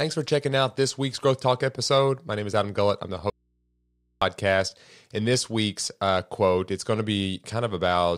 Thanks for checking out this week's Growth Talk episode. My name is Adam Gullett. I'm the host podcast. In this week's uh, quote, it's going to be kind of about